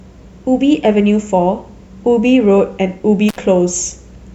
Ubi Avenue Four Ubi Road and Ubi Close